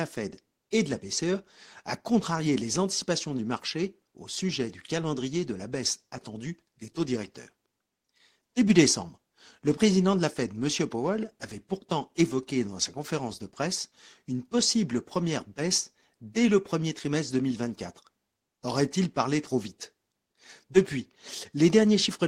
Fed et de la BCE a contrarié les anticipations du marché au sujet du calendrier de la baisse attendue des taux directeurs. Début décembre, le président de la Fed, M. Powell, avait pourtant évoqué dans sa conférence de presse une possible première baisse dès le premier trimestre 2024. Aurait-il parlé trop vite depuis, les derniers chiffres